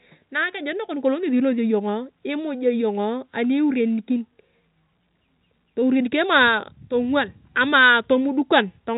na ngekejea nakoa kolong ngesi ilosio iyongoo, imujae iyongo, aniurienkin, tourienkin ama tongual ama tomudukan,